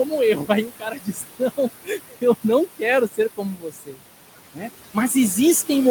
como eu. Aí o cara diz: Não, eu não quero ser como você. Né? Mas existem